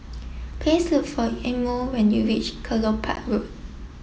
please look for Imo when you reach Kelopak Road